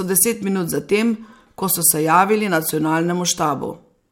deset minut za tem, ko so se javili nacionalnemu štabu.